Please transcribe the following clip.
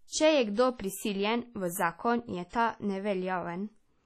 Če je kdo prisiljen v zakon, je ta neveljaven.